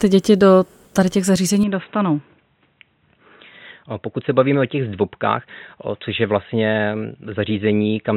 děti do tady těch zařízení dostanou. Pokud se bavíme o těch zdvobkách, což je vlastně zařízení, kam